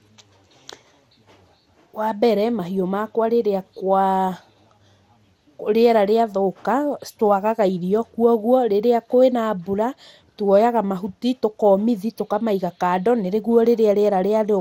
Wambere, mahiũ makwa rĩrĩa kwa, rĩera rĩathũka, ci, twagaga irio kwoguo rĩrĩa kwĩna mbura, twoyaga mahuti tũkamomithi, tũkamaiga kando nĩguo rĩrĩa rĩera rĩathũka